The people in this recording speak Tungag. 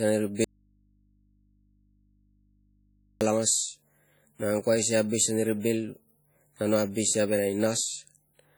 ani ri bil malangas, no angkuai si abis ani ri bil na no abis ia venai nas